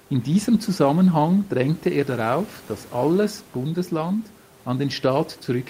In diesem Zusammenhang drängte er darauf, dass alles Bundesland an den Staat zurückgehen